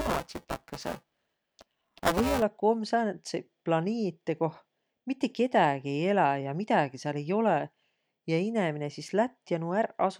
sõna tsipakõsõ. A või-ollaq, ku om sääntsit planiite, koh mitte kedägi ei eläq ja midägi sääl ei olõq, ja inemine sis lätt ja nuuq ärq